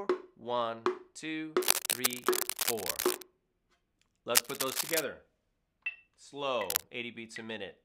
one, two, three, four. Let's put those together. Slow, 80 beats a minute.